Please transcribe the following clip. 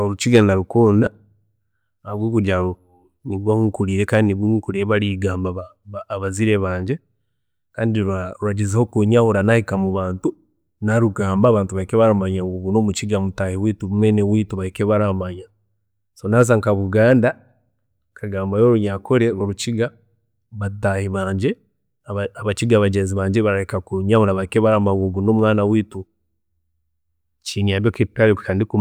orukiga ndarukunda habwokugira ngu niyo ahu nkuriire kandi nirwe ahu nkuriire barikurugamba abazeire bangye kandi ruragyezaho kunyahura nahika mubantu narugamba abantu bahike baranyahura baragira ngu ogu nomukiga mutaahi weitu, mwene weitu bahike baramanya, so naaza nka buganda, nkagambayo orunyankore orukiga, bataahi bangye abakiga bagenzi bangye barahika baranyahura kumanya ngu ogu nomwaana weitu, kinyambe kuhikayo kuhika ndi